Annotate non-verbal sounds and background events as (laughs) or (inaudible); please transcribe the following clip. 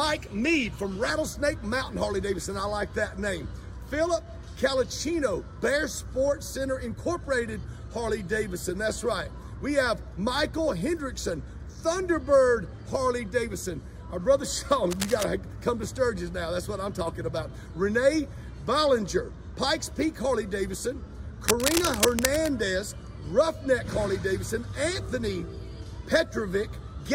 Mike Mead from Rattlesnake Mountain Harley Davidson. I like that name. Philip Calicino, Bear Sports Center Incorporated Harley Davidson. That's right. We have Michael Hendrickson, Thunderbird Harley Davidson. Our brother (laughs) Sean, you got to come to Sturgis now. That's what I'm talking about. Renee Ballinger, Pikes Peak Harley Davidson. Karina Hernandez, Roughneck Harley Davidson, Anthony Petrovic,